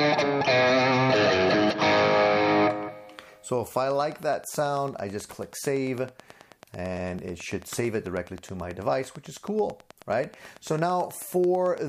So if I like that sound, I just click save and it should save it directly to my device, which is cool, right? So now for